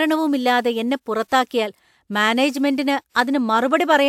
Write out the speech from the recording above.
കാരണവുമില്ലാതെ എന്നെ പുറത്താക്കിയാൽ മാനേജ്മെൻ്റിന് അതിനു മറുപടി പറയേണ്ടി